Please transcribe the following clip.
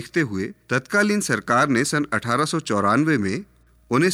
देखते हुए तत्कालीन सरकार ने सन अठारह में उन्हें